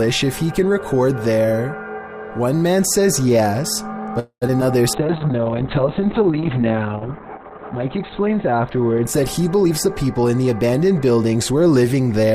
if he can record there. One man says yes, but another says no and tells him to leave now. Mike explains afterwards that he believes the people in the abandoned buildings were living